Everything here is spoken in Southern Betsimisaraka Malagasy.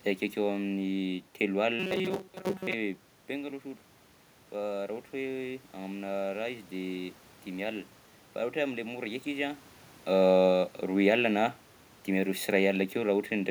akeokeo amin'ny telo alina eo raha ohatra hoe bengalow sotra fa raha ohatra hoe aminà raha izy de dimy alina fa raha ohatra hoe am'le mora ndraika izy a, roy alina na dimy arivo sy iray alina akeo raha ohatra hoe